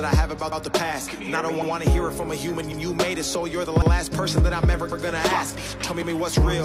I have about the past. And I don't want to hear it from a human. You made it, so you're the last person that I'm ever gonna ask. Tell me what's real,